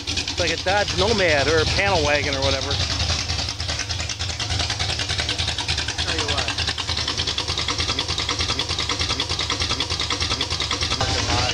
like a Dodge Nomad or a panel wagon or whatever. Tell you what. You're parking lot.